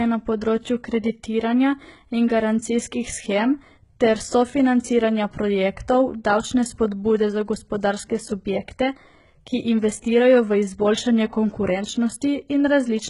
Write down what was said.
na področju kreditiranja in garancijskih shem ter sofinanciranja projektov, davčne spodbude za gospodarske subjekte, ki investirajo v izboljšanje konkurenčnosti, in različne